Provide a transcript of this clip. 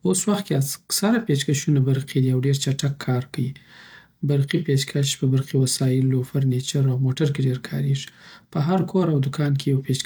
اوس وخت کی اکثره پیچکشونه برقی دی او ډیر چټک کار کوی برقی پیچکش په برقي وسایلو، فرنیچر، او موټرو کی ‌‌‌ډېره کارېږي. په هر کور او دوکان کی یو پېچ